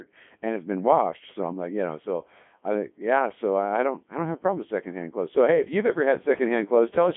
and it's been washed. So I'm like, you know, so I think, yeah, so I don't, I don't have a problem with secondhand clothes. So hey, if you've ever had secondhand clothes, tell us